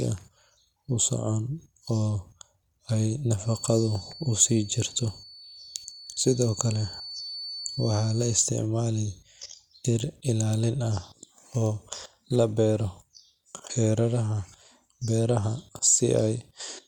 ah u socon oo ay nafaqadu u sii jirto. Sidoo kale waxaa la isticmaalaa dhir ilaalin ah oo la beero hareeraha beeraha si ay